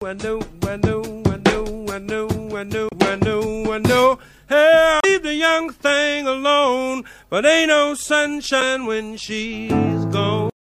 I know, I know, I know, I know, I know, I know, I know. Hey, I leave the young thing alone, but ain't no sunshine when she's gone.